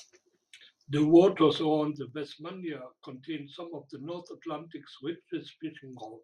The waters around the Vestmannaeyjar contain some of the North Atlantic's richest fishing grounds.